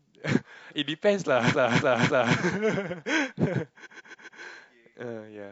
it depends lah err ya